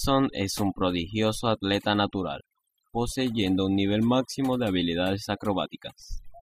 es un prodigioso atleta natural, poseyendo un nivel máximo de habilidades acrobáticas.